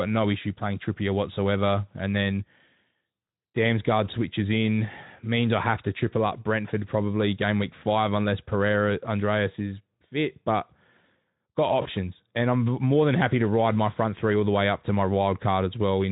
got no issue playing Trippier whatsoever. And then Damsgaard switches in, means I have to triple up Brentford probably game week five unless Pereira Andreas is fit. But got options, and I'm more than happy to ride my front three all the way up to my wild card as well in